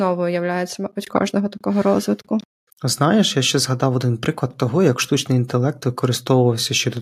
основою являється, мабуть, кожного такого розвитку. Знаєш, я ще згадав один приклад того, як штучний інтелект використовувався ще до